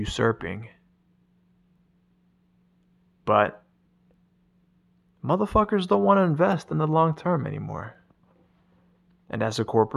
usurping. But motherfuckers don't want to invest in the long term anymore. And as a corporate